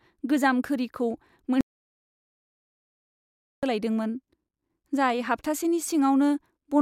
गोजाम घोरिखौ मोनसे सोलायदोंमोन, जाय हाब्थासेनि सिङावनो बन्द